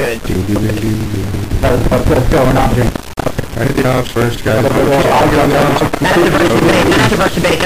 good. Let's go, we're not doing. I hit the obs first, guys. I'll get on the obs.